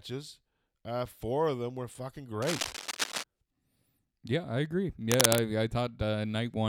matches, uh, four of them were fucking great. Yeah, I agree. Yeah, I, I thought uh, night